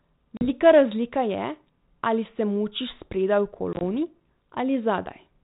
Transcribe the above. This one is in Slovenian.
Velika razlika je, ali se mučiš spredaj v koloni ali zadaj.